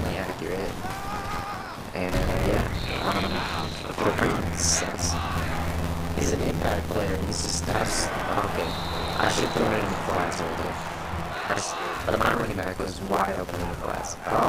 accurate. And yeah, um, their running back sucks. He's an impact player, and he's just Okay, I should have thrown it in the flats right there. but my running back was wide open in the flats.